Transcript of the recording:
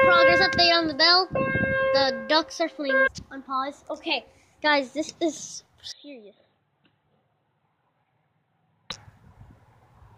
progress update on the bell. The ducks are fleeing. On pause. Okay, guys, this is serious.